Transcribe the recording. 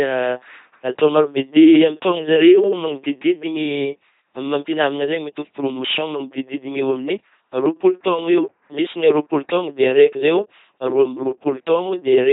dia atao maro be, de amin'ny taonan-jareo magnodididigny aminy maha mpinamagna zay mitovy promotion; manididigny eo amin'ny roam-polo taogna eo, misy ny roampolo taogno, dia araiky zay roa amby roapolo taogno,